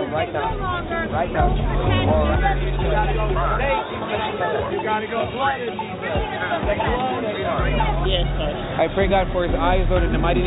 right now. Right now, Jesus. You gotta go. Today, you gotta go. Yes, sir. I pray God for his eyes, Lord, in the mighty